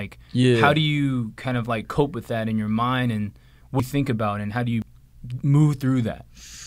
like yeah. how do you kind of like cope with that in your mind and what think about and how do you move through that